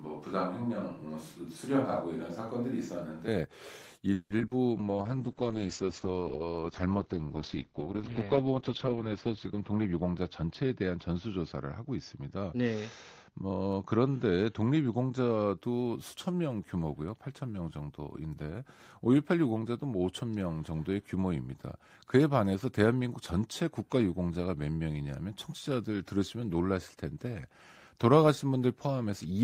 뭐 부당 횡령 음, 수령하고 이런 사건들이 있었는데 일부 뭐 한두 건에 있어서 어, 잘못된 것이 있고 그래서 네. 국가보훈처 차원에서 지금 독립유공자 전체에 대한 전수조사를 하고 있습니다. 네. 뭐 그런데 독립유공자도 수천 명 규모고요. 8천 명 정도인데 5.18 유공자도 뭐 5천 명 정도의 규모입니다. 그에 반해서 대한민국 전체 국가 유공자가 몇 명이냐면 청취자들 들으시면 놀라실 텐데 돌아가신 분들 포함해서